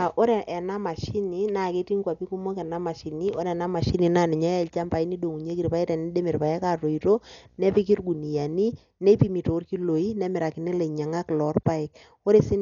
Ore ena mashini naa ketii nkuapi kumok ena mashini. Ore ena mashini na ninye eyai ilchambai neidong'unyeki irpaek tenidip irpaek atoito nepiki irkuniani neipimi torkiloi nemirakini ilainyang'ak lorpaek. Ore sii